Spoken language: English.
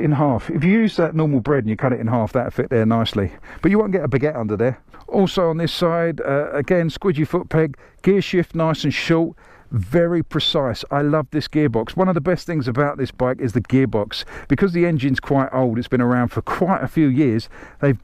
in half. If you use that normal bread and you cut it in half, that'll fit there nicely. But you won't get a baguette under there. Also on this side, uh, again, squidgy foot peg, gear shift nice and short, very precise. I love this gearbox. One of the best things about this bike is the gearbox. Because the engine's quite old, it's been around for quite a few years, they've